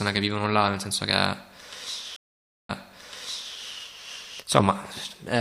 che vivono là, nel senso che, insomma, eh,